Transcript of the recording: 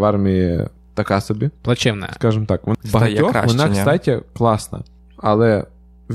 армії така собі. Плачевна. Скажімо так, вон, багатьох краще, вона, кстати, класна. Але в